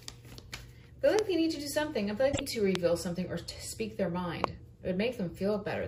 I feel like they need to do something. I feel to reveal something or speak their mind. It would make them feel better.